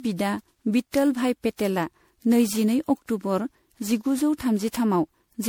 बिदा विट्ठल भाई पेटेला नैजिनै अक्ट'बर जिगुजौ थामजिथामआव